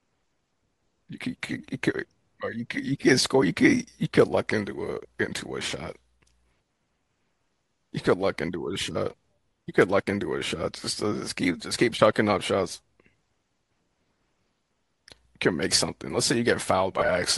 You could you could you could, or you could, you could score. You could you could luck into a into a shot. You could luck into a shot. You could luck into a shot. Just uh, just keep just keep chucking up shots. You can make something. Let's say you get fouled by accident